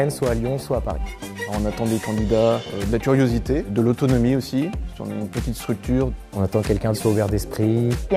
soit à Lyon, soit à Paris. On attend des candidats euh, de la curiosité, de l'autonomie aussi, sur on est une petite structure. On attend quelqu'un de ouvert d'esprit. Qui